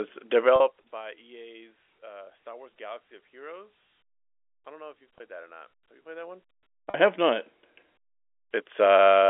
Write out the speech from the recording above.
it's developed by EA's uh, Star Wars Galaxy of Heroes. I don't know if you've played that or not. Have you played that one? I have not. It's uh,